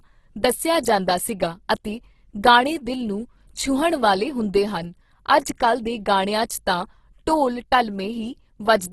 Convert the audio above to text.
ਦੱਸਿਆ ਜਾਂਦਾ ਸੀਗਾ ਅਤੇ ਗਾਣੇ ਦਿਲ ਨੂੰ ਛੂਹਣ ਵਾਲੇ ਹੁੰਦੇ ਹਨ, ਅੱਜ ਕੱਲ੍ਹ ਦੇ ਗਾਣਿਆ 'ਚ ਤਾਂ ਢੋਲ ਢਲੱਮੇ ਹੀ ਵੱਜਦੇ